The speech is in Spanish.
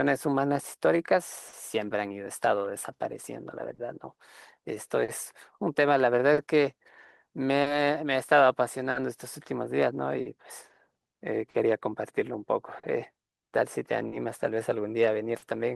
humanas históricas siempre han ido, estado desapareciendo, la verdad, ¿no? Esto es un tema, la verdad, que me, me ha estado apasionando estos últimos días, ¿no? Y pues eh, quería compartirlo un poco. eh. Tal si te animas tal vez algún día a venir también.